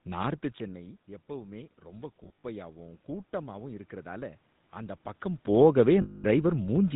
north Chennai எப்பவுமே ரொம்ப குப்பையாவும் கூட்டமாவும் இருக்குறதால அந்த பக்கம் போகவே டிரைவர் மூஞ்சிய